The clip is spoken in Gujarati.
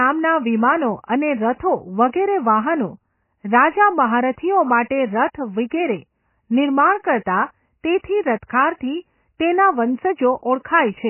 નામના વિમાનો અને રથો વગેરે વાહનો, રાજા મહારથીઓ માટે રથ વિગેરે, નિર્માણ કરતા તેથી રથકારથી તેના વંશજો ઓળખાય છે.